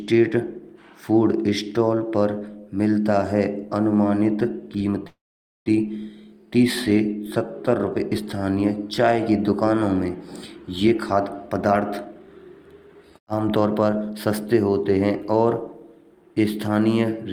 State food stall पर मिलता है। अनुमानित कीमत तीस से सत्तर रुपये स्थानीय दुकानों में यह खाद पदार्थ अमतौर पर सस्ते होते हैं। और स्थानीय